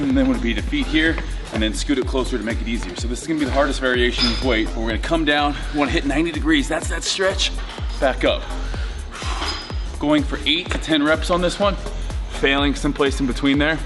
then would be to feet here and then scoot it closer to make it easier. So this is gonna be the hardest variation of weight. We're gonna come down, We wanna hit 90 degrees. That's that stretch back up. Going for eight to 10 reps on this one, failing someplace in between there.